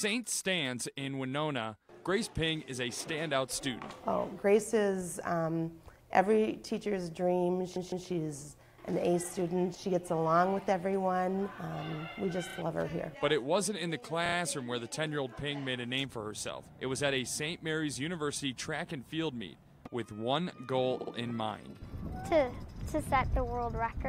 St. Stan's in Winona, Grace Ping is a standout student. Oh, Grace is um, every teacher's dream. She's an A student. She gets along with everyone. Um, we just love her here. But it wasn't in the classroom where the 10 year old Ping made a name for herself. It was at a St. Mary's University track and field meet with one goal in mind to, to set the world record.